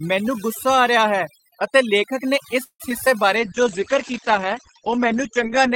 ਮੈਨੂੰ ਗੁੱਸਾ ਆ ਰਿਹਾ ਹੈ ਅਤੇ ਲੇਖਕ ਨੇ ਇਸ ਹਿੱਸੇ ਬਾਰੇ ਜੋ ਜ਼ਿਕਰ ਕੀਤਾ ਹੈ ਉਹ ਮੈਨੂੰ ਚੰਗਾ